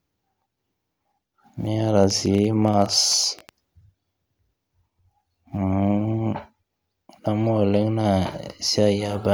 niata sii maas, nguungu adamu oooleng naa esiai apa